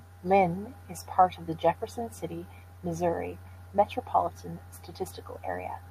Linn is part of the Jefferson City, Missouri Metropolitan Statistical Area.